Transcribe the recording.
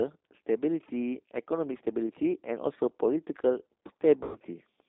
stability economic stability and also political stability